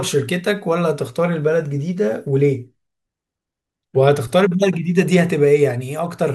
شركتك ولا هتختار البلد جديده وليه وهتختار البلد الجديده دي هتبقى ايه يعني ايه اكتر